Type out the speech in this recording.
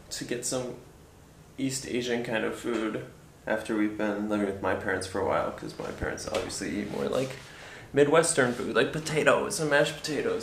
to get some East Asian kind of food after we've been living with my parents for a while, because my parents obviously eat more like Midwestern food, like potatoes and mashed potatoes